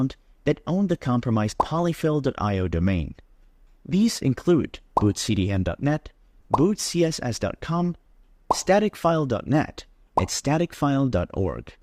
that owned the compromised polyfill.io domain. These include bootcdn.net, bootcss.com, staticfile.net, and staticfile.org.